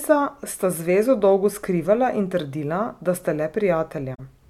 sta zvezo dolgo skrivala in trdila, da sta le prijatelja.